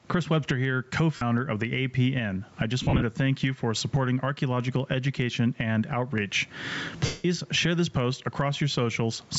Chris Webster here, co founder of the APN. I just wanted to thank you for supporting archaeological education and outreach. Please share this post across your socials